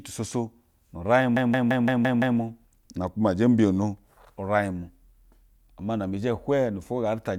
tusosa nu urai-g mu, na kuma zhɛ mbiyono uraig mu. Ama na amaɛ ijɛ hwɛɛ na afwa ga ngaa nɛtanjɛ